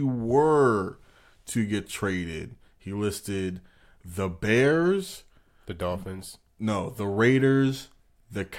were to get traded, he listed the Bears, the Dolphins, no, the Raiders, the